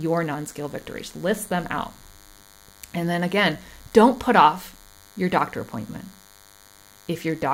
your non-scale victories? List them out. And then again, don't put off your doctor appointment. If your